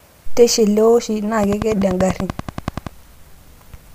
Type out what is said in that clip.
teishiliwa oshi naa kaked engarri